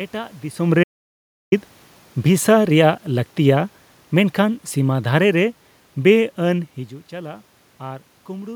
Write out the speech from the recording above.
ᱮᱴᱟᱜ ᱫᱤᱥᱚᱢᱨᱮ ᱞᱟᱹᱜᱤᱫ ᱵᱷᱤᱥᱟ ᱨᱮᱭᱟᱜ ᱞᱟᱹᱠᱛᱤᱜᱼᱟ ; ᱢᱮᱱᱠᱷᱟᱱ ᱥᱤᱢᱟᱹᱫᱷᱟᱨᱮᱨᱮ ᱵᱮᱼᱟᱹᱱ ᱦᱤᱡᱩᱜᱼᱪᱟᱞᱟᱜ ᱟᱨ